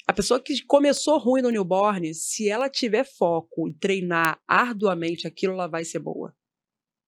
A pessoa que começou ruim no newborn, se ela tiver foco e treinar arduamente aquilo, ela vai ser boa.